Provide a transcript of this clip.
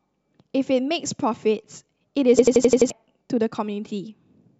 if it makes profits it is back to the community